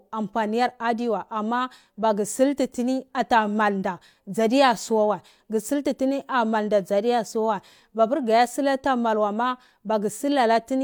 ampamiar adi wa ama mago sulnto tuni ata mol nda dza diya suwa wai mapor ga auwata mal ga puwa kwantose